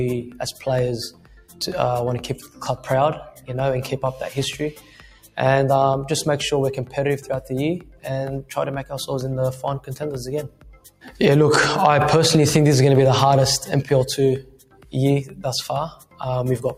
we, as players, to, uh, want to keep the club proud, you know, and keep up that history and um, just make sure we're competitive throughout the year and try to make ourselves in the final contenders again. Yeah, look, I personally think this is going to be the hardest NPL2 year thus far. Um, we've got